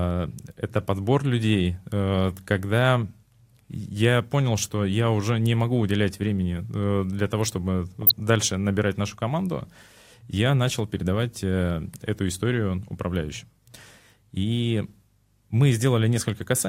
это подбор людей, когда я понял, что я уже не могу уделять времени э, для того, чтобы дальше набирать нашу команду. Я начал передавать э, эту историю управляющим. И мы сделали несколько